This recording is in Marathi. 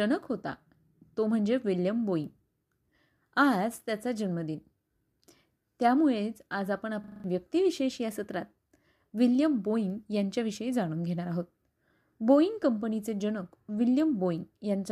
जनक होता तो म्हणजे विल्यम बोईंग आज त्याचा जन्मदिन त्यामुळेच आज आपण आपल्या व्यक्तिविशेष या सत्रात विल्यम बोईंग यांच्याविषयी जाणून घेणार आहोत बोईंग कंपनीचे जनक विल्यम बोईंग यांचा